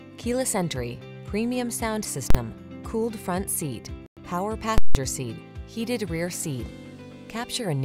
keyless entry, premium sound system, cooled front seat, power passenger seat, heated rear seat. Capture a new